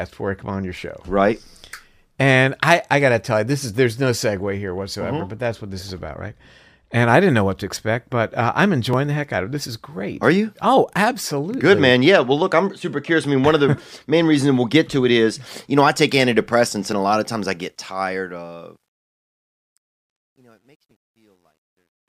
before I come on your show. Right. And I, I got to tell you, this is there's no segue here whatsoever, mm-hmm. but that's what this is about, right? And I didn't know what to expect, but uh, I'm enjoying the heck out of it. This is great. Are you? Oh, absolutely. Good, man. Yeah. Well, look, I'm super curious. I mean, one of the main reasons we'll get to it is, you know, I take antidepressants, and a lot of times I get tired of, you know, it makes me feel like there's